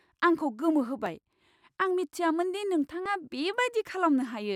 आंखौ गोमोहोबाय, आं मिथियामोन दि नोंथाङा बेबायदि खालामनो हायो!